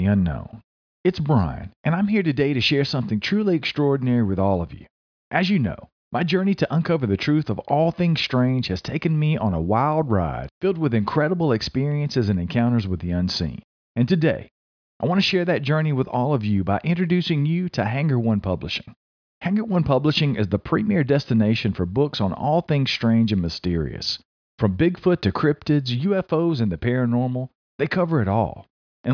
unknown. It's Brian, and I'm here today to share something truly extraordinary with all of you. As you know, my journey to uncover the truth of all things strange has taken me on a wild ride filled with incredible experiences and encounters with the unseen. And today, I want to share that journey with all of you by introducing you to Hangar One Publishing. Hangar One Publishing is the premier destination for books on all things strange and mysterious. From Bigfoot to cryptids, UFOs, and the paranormal, they cover it all. And